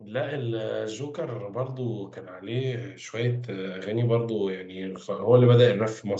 لا الجوكر برضو كان عليه شوية آه، أغاني برضو يعني خ- هو اللي بدأ الراب في مصر